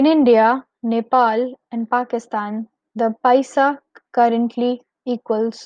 India, Nepal and Pakistan, the "paisa" currently equals